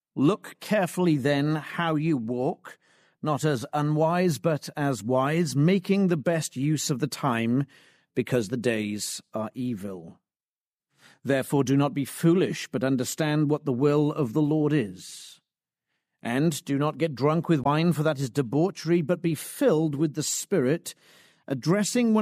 Look carefully then how you walk, not as unwise, but as wise, making the best use of the time, because the days are evil. Therefore, do not be foolish, but understand what the will of the Lord is. And do not get drunk with wine, for that is debauchery, but be filled with the Spirit addressing one